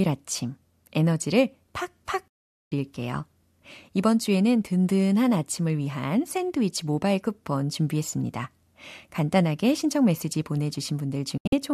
아침 에너지를 팍팍 넣어드릴게요. 이번 주에는 든든한 아침을 위한 샌드위치 모바일 쿠폰 준비했습니다. 간단하게 신청 메시지 보내주신 분들 중에 총